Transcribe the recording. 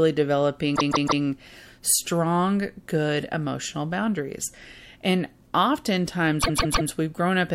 really developing strong good emotional boundaries and oftentimes we've grown up